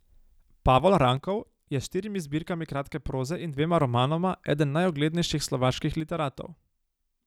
Pavol Rankov je s štirimi zbirkami kratke proze in dvema romanoma eden najuglednejših slovaških literatov.